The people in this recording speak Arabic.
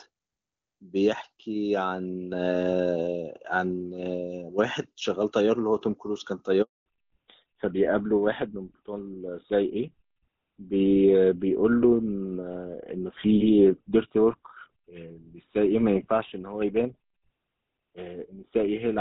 بيحكي عن آه، عن آه، واحد شغال طيار اللي هو توم كروز كان طيار فبيقابله واحد من بتوع السي اي اي بي بيقول له ان آه، إن في ديرتي ورك للسي اي اي، إيه ما ينفعش ان هو يبان آه، ان السي اي اي هي اللي